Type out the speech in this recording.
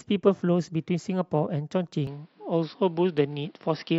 people flows between Singapore and Chongqing also boost the need for skills